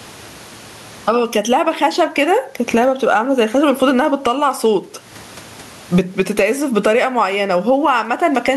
اه كانت لعبة خشب كده كانت لعبة بتبقى عاملة زي الخشب المفروض انها بتطلع صوت بت- بتتعزف بطريقة معينة وهو عامة ما كانش